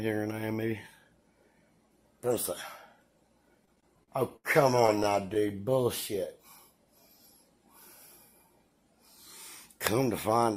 younger than I am, maybe. Versa. Oh, come on now, dude. Bullshit. Come to find